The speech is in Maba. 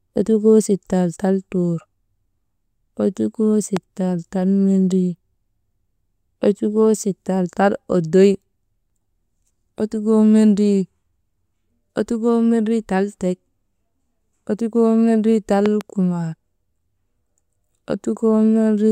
Ottukoo sittal tal tuur, ottukoo sittal tal mendrii, ottukoo sittal tal oddoy, ottukoo mendrii tal ottukoo mendrii tal mbaar, ottukoo mendrii tal kuŋaal ottukoo mendrii